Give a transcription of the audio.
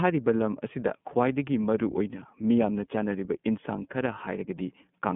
ꯍꯥꯏꯔꯤꯕ ꯂꯝ ꯑꯁꯤꯗ ꯈ꯭ꯋꯥꯏꯗꯒꯤ ꯃꯔꯨꯑꯣꯏꯅ ꯃꯤꯌꯥꯝꯅ ꯆꯥꯅꯔꯤꯕ ꯍꯦꯟꯁꯥꯡ ꯈꯔ ꯍꯥꯏꯔꯒꯗꯤ